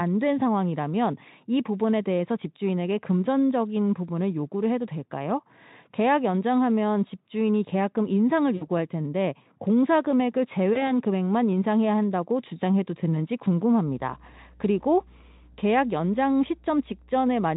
안 된 상황이라면 이 부분에 대해서 집주인에게 금전적인 부분을 요구를 해도 될까요? 계약 연장하면 집주인이 계약금 인상을 요구할 텐데 공사 공사 금액을 제외한 금액만 인상해야 한다고 주장해도 되는지 궁금합니다. 그리고 계약 연장 시점 직전에 만약